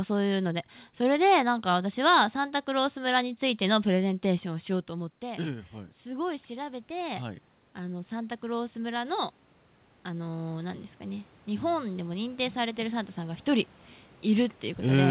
そういうのでそれでなんか私はサンタクロース村についてのプレゼンテーションをしようと思って、えーはい、すごい調べて、はい、あのサンタクロース村のあのー、何ですかね日本でも認定されてるサンタさんが1人いるっていうことで、え